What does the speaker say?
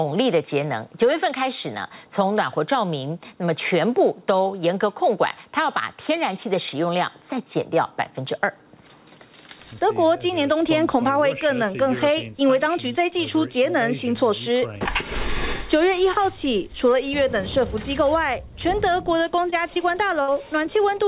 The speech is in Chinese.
猛力的节能。九月份开始呢，从暖和照明，那么全部都严格控管，它要把天然气的使用量再减掉百分之二。德国今年冬天恐怕会更冷更黑，因为当局在祭出节能新措施。九月一号起，除了医院等设福机构外，全德国的公家机关大楼暖气温度